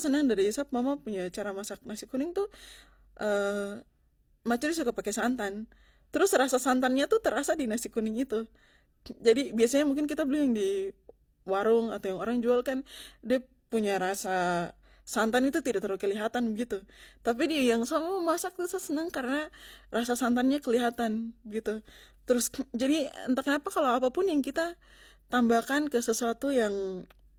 senang dari sa pu mama punya cara masak nasi kuning tu mace de suka pake santan trus rasa santannya itu terasa di nasi kuning itu jadi biasanya mungkin kita beli yang di warung atau orang jual kan dep punya rasa santan itu tidak terlalu kelihatan begitu tapi di yang sa mama masak tuh sa senang karna rasa santannya kelihatan begitu trus jadi entah kenapa kalo apapun yang kita tambahkan ke sesuatu yang